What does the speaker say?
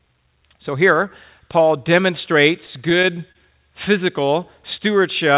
So here, Paul demonstrates good physical stewardship